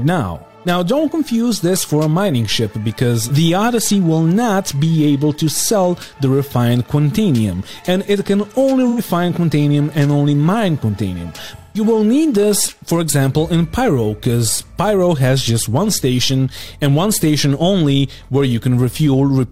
now. Now don't confuse this for a mining ship, because the Odyssey will not be able to sell the refined quantainium, and it can only refine quantainium and only mine quantainium. will need this, for example, in Pyro, because Pyro has just one station, and one station only, where you can refuel,